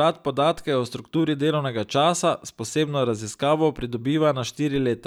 urad podatke o strukturi delovnega časa s posebno raziskavo pridobiva na štiri leta.